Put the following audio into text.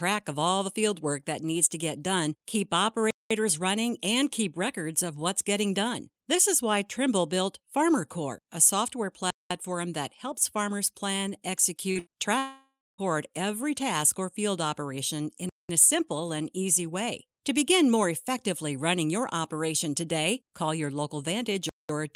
track of all the field work that needs to get done, keep operators running, and keep records of what's getting done. This is why Trimble built FarmerCore, a software platform that helps farmers plan, execute, track, record every task or field operation in a simple and easy way. To begin more effectively running your operation today, call your local Vantage or